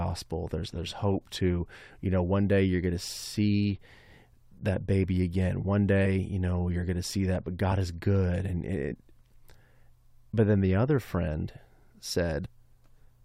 gospel. There's there's hope to, you know, one day you're going to see that baby again. One day, you know, you're going to see that, but God is good." And, and but then the other friend said,